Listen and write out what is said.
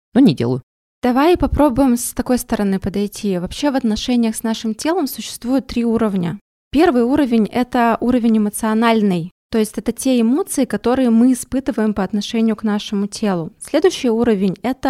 но не делаю. Давай попробуем с такой стороны подойти. Вообще в отношениях с нашим телом существуют три уровня. Первый уровень — это уровень эмоциональный, то есть это те эмоции, которые мы испытываем по отношению к нашему телу. Следующий уровень — это